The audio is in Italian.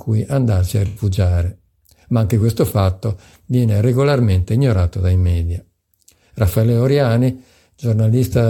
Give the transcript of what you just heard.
cui andarsi a rifugiare. Ma anche questo fatto viene regolarmente ignorato dai media. Raffaele Oriani, giornalista